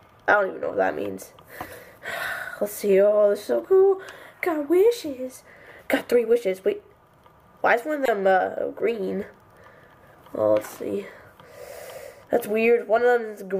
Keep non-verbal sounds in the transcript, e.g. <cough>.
I don't even know what that means. <sighs> Let's see. Oh, this is so cool. Got wishes. Got three wishes. Wait. Why is one of them uh, green? Well, oh, let's see. That's weird. One of them is